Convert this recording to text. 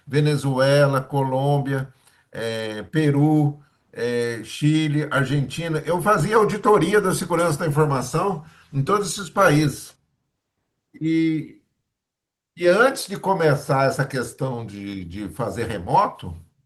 Venezuela, Colômbia, eh, Peru, eh, Chile, Argentina. Eu fazia auditoria da segurança da informação, em todos esses países. E, e antes de começar essa questão de, de fazer remoto,